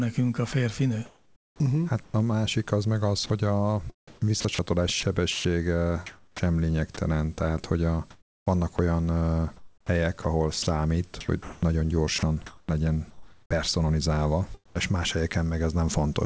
nekünk a férfinő. Uh-huh. Mhm. Hát a másik az meg az, hogy a visszacsatolás sebessége sem lényegtelen, tehát hogy a, vannak olyan ö, helyek, ahol számít, hogy nagyon gyorsan legyen personalizálva, és más helyeken meg ez nem fontos.